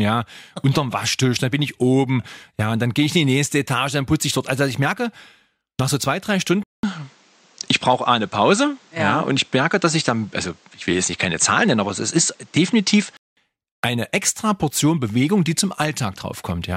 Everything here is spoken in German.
ja, unterm Waschtisch, dann bin ich oben, ja, und dann gehe ich in die nächste Etage, dann putze ich dort. Also ich merke, nach so zwei, drei Stunden, ich brauche eine Pause, ja. ja, und ich merke, dass ich dann, also ich will jetzt nicht keine Zahlen nennen, aber es ist definitiv eine extra Portion Bewegung, die zum Alltag draufkommt. Ja,